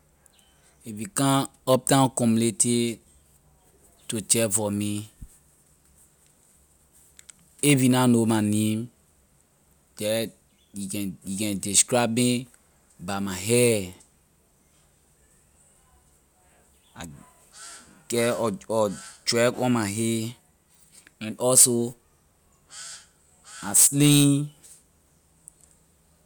If you come uptown community to check for me if una know my name just you can you can describe me by my hair I get dread on my hay and also I slim